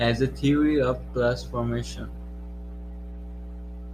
as a theory of class formations.